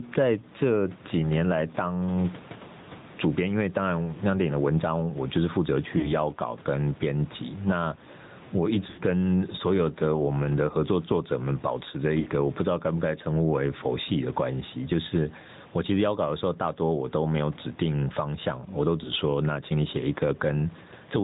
在这几年来当主编，因为当然《亮点》的文章我就是负责去邀稿跟编辑。那我一直跟所有的我们的合作作者们保持着一个我不知道该不该称呼为佛系的关系，就是我其实邀稿的时候，大多我都没有指定方向，我都只说那请你写一个跟这五